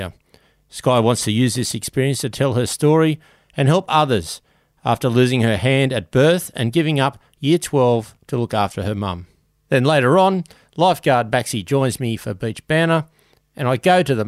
Sky wants to use this experience to tell her story and help others after losing her hand at birth and giving up year 12 to look after her mum. Then later on, lifeguard Maxi joins me for Beach Banter, and I go to the